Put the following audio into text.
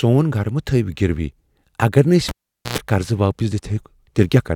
سون گرٕ مہٕ تھٲوِو گِروی ۔ اگر نہٕ اسۍ پیٹھ قرضہ واپس دتھ ہیوک تیلہِ كیاہ کرٕ